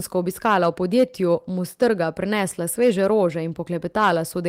obiskala v podjetju, mu s trga prinesla sveže rože in poklepetala s